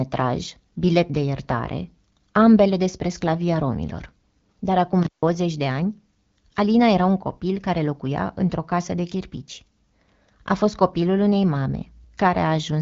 metraj, Bilet de iertare, ambele despre sclavia romilor. Dar acum 20 de ani, Alina era un copil care locuia într-o casă de chirpici. A fost copilul unei mame, care a ajuns